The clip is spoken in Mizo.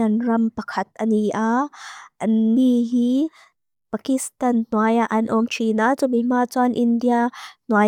Rampakat ania. Ani hi Pakistan, Naya and Omchina. Tumima tuan India, Naya